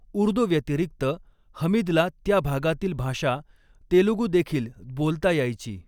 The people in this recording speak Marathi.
उर्दू व्यतिरिक्त हमीदला त्या भागातील भाषा, तेलगु देखील बोलता यायची.